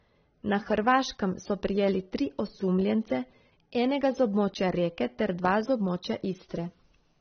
Na Hrvaškem so prijeli tri osumljence, enega z območja Reke ter dva z območja Istre.